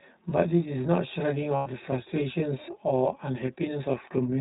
but this is not shrugging off the frustrations or unhappiness of